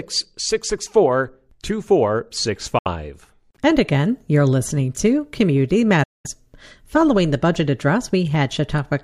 664 2465. And again, you're listening to Community Matters. Following the budget address, we had Chautauqua